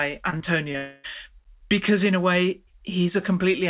by Antonio because, in a way, he's a completely